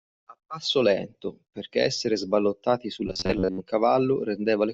A passo lento perché essere sballottati sulla sella di un cavallo rendeva le